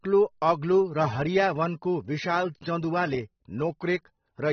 अग्लो र हरिया वनको विशाल चँदुवाले नोक्रेक र